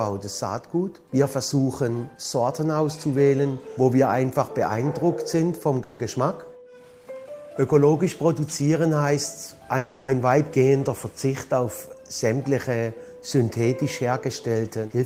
Saatgut. Wir versuchen Sorten auszuwählen, wo wir einfach beeindruckt sind vom Geschmack. Ökologisch produzieren heißt ein weitgehender Verzicht auf sämtliche synthetisch hergestellte